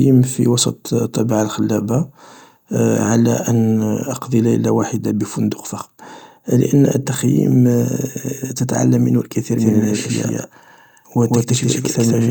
في وسط الطبيعة الخلابة على ان أقضي ليلة واحدة بفندق فخم، لان التخييم تتعلم منه الكثير من الأشياء و تكتشف الكثير من الأشياء